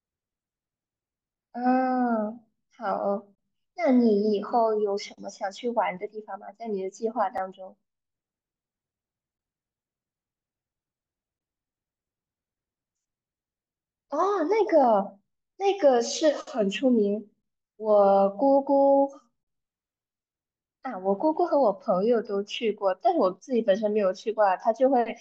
嗯，好。那你以后有什么想去玩的地方吗？在你的计划当中？哦，那个，那个是很出名。我姑姑啊，我姑姑和我朋友都去过，但是我自己本身没有去过啊。他就会